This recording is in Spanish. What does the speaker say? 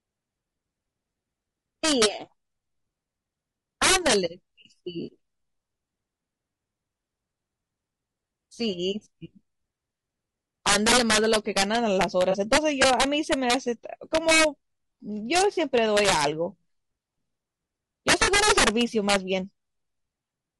Sí, eh, Ándale, sí, sí, sí. Ándale más de lo que ganan a las horas. Entonces yo, a mí se me hace ta- como, yo siempre doy algo. Yo según el servicio, más bien.